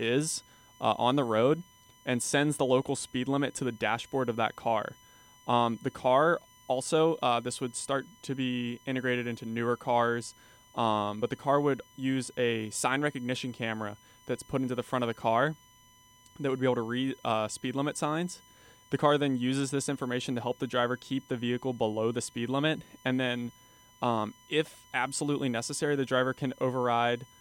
is uh, on the road and sends the local speed limit to the dashboard of that car. Um, the car also, uh, this would start to be integrated into newer cars, um, but the car would use a sign recognition camera that's put into the front of the car that would be able to read uh, speed limit signs. The car then uses this information to help the driver keep the vehicle below the speed limit. And then, um, if absolutely necessary, the driver can override